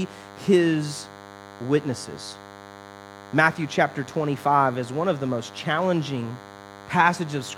His witnesses. Matthew chapter 25 is one of the most challenging passages of